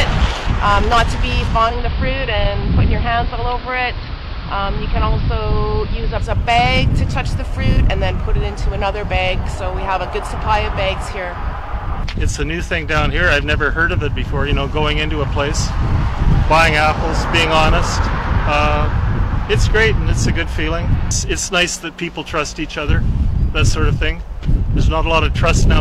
um, not to be fondling the fruit and putting your hands all over it. Um, you can also use a bag to touch the fruit and then put it into another bag. So we have a good supply of bags here. It's a new thing down here. I've never heard of it before. You know, going into a place, buying apples, being honest. Uh, it's great and it's a good feeling. It's, it's nice that people trust each other, that sort of thing. There's not a lot of trust